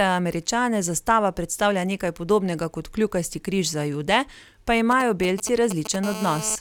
Američane zastava predstavlja nekaj podobnega kot kljukasti križ za Jude, pa imajo belci različen odnos.